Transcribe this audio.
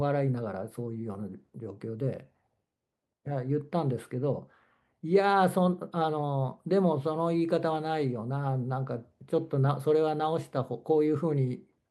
笑いながらそういうような状況で、いや、言ったんですけど、いやーそん、あの、でもその言い方はないよな、なんかちょっとな、それは直した方、こういうふうに